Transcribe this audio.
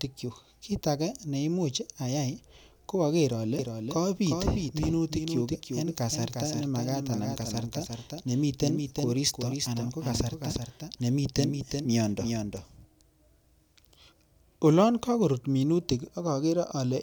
minutikyuk. Kit age ne imuch ayai ko ager ale kobiit minutikyuk en kasarta ne magak anan kasarta nemiten koristo anan ko kasarta nemiten miondo. Olon kagorut minutik ak ogere ole